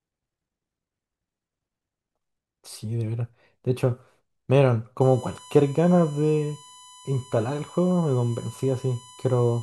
Sí, de veras. De hecho, me dieron como cualquier ganas de instalar el juego, me convencí así. Quiero,